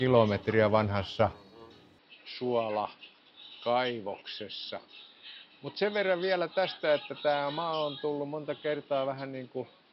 kilometriä vanhassa suola kaivoksessa. Mutta sen verran vielä tästä, että tämä maa on tullut monta kertaa vähän niin kuin